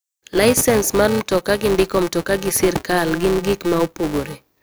Lisens mar mtoka gi ndiko mtoka gi sirkal gin gik ma opogore.